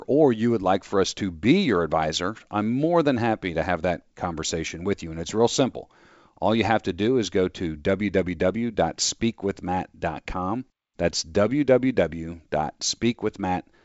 or you would like for us to be your advisor, I'm more than happy to have that conversation with you. And it's real simple. All you have to do is go to www.speakwithmatt.com. That's www.speakwithmatt.com,